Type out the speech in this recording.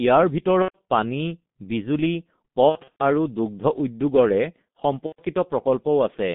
ইয়াৰ ভিতৰত পানী, বিজুলী, পথ আৰু দুগ্ধ উদ্যোগৰে সম্পৰ্কিত প্ৰকল্পও আছে।